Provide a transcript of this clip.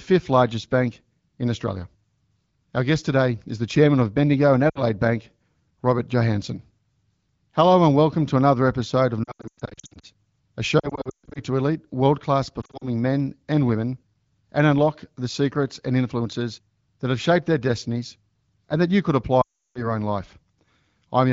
fifth largest bank in Australia. Our guest today is the chairman of Bendigo and Adelaide Bank, Robert Johanson. Hello and welcome to another episode of No Limitations, a show where we speak to elite, world class performing men and women and unlock the secrets and influences that have shaped their destinies and that you could apply own life. I'm your